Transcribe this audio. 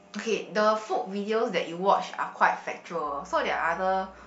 okay the food videos that you watch are quite factual so there are other